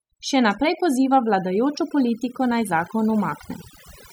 Še naprej poziva vladajočo politiko, naj zakon umakne.